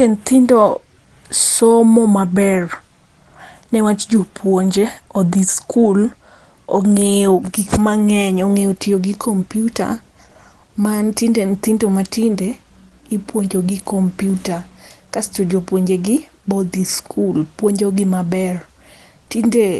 nyithindo somo maber ne wach jopuonje odhi skul ong'eyo gik mang'eny, ong'eyo tiyo gi kompyuta ma tinde nyithindo matinde ipuonjo gi kompyuta . Kasto jopuonje gi be odhi skul puonjo gi maber. Tinde